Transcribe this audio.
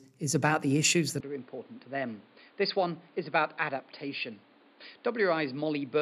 is about the issues that are important to them. This one is about adaptation. WRI's Molly